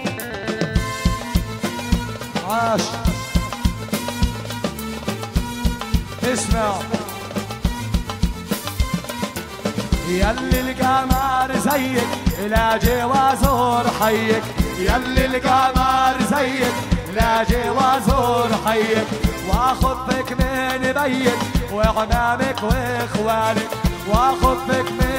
يلي القمر زيك لا وازور حيك يلي القمر زيك لا وازور حيك واخفك من بيك وعمامك واخوانك واخفك من